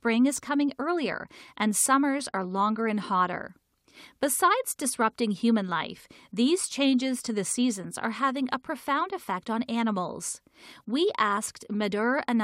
spring is coming earlier, and summers are longer and hotter. Besides disrupting human life, these changes to the seasons are having a profound effect on animals. We asked Madhur